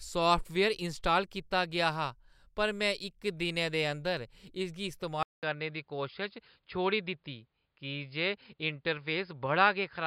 software install कीता गेआ हा पर में इक दिनै दे अंदर इसगी इस्तेमाल करने दी कोशश छोड़ी दित्ती की जे इंटरफेस बड़ा गै